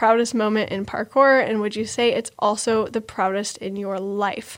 proudest moment in parkour? And would you say it's also the proudest in your life?